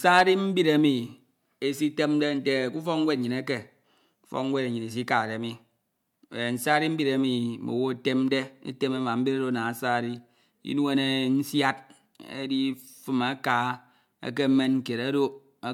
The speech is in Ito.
nsari mbid emi esitemde nte ke ufok nwed nnyin eke. ufok nwed isikade. enh nsari mbid emi mm'owu afanade. etem ama mbid oro ana asari. inem nsiad editim aka ekwen kied odok.